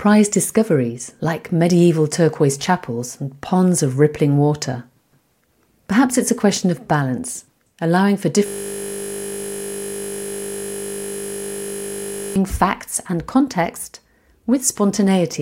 surprise discoveries like medieval turquoise chapels and ponds of rippling water. Perhaps it's a question of balance, allowing for different facts and context with spontaneity